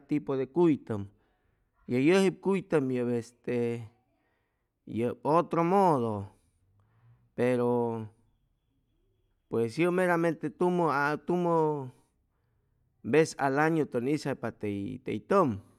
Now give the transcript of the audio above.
tipo de cuytʉm ye yʉjip cuytʉm este yʉp otro modo pues yʉp meramente a tumʉ tumʉ vez al añu tʉn isjaypa tey tʉm